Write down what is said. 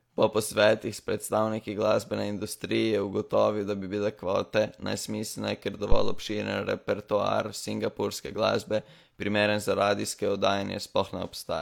Po posvetih s predstavniki glasbene industrije je ugotovil, da bi bile kvote nesmiselne, ker dovolj obširen repertoar singapurske glasbe, primerne za radijsko oddajanje, sploh ne obstaja!